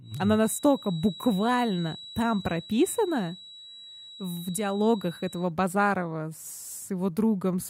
mm-hmm. она настолько буквально там прописана в диалогах этого Базарова с его другом, с